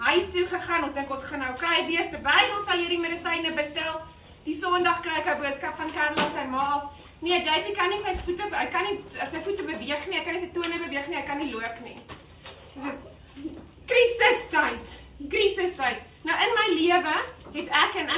huis toe gegaan. Ek dink ons gaan nou kyk wees terwyl ons al nou hierdie medisyne bestel. Die Sondag kry ek 'n boodskap van Karla se ma af. Nee, Jaden kan nie sy voete hy kan nie sy voete beweeg nie. Hy kan nie sy tone beweeg nie. Hy kan nie loop nie. Dis krisis tyd. Krisis tyd. Nou in my lewe het ek en